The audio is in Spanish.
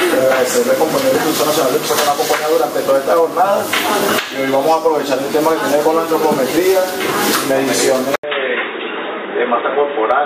agradecerle eh, a compañeros del Instituto Nacional de que nos acompaña durante toda esta jornada. Y hoy vamos a aprovechar el tema que tiene con la antropometría, mediciones de masa corporal,